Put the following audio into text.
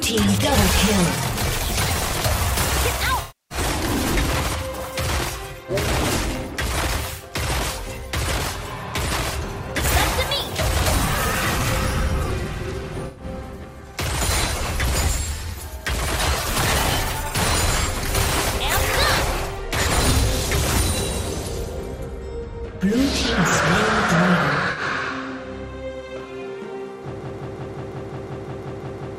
team double kill.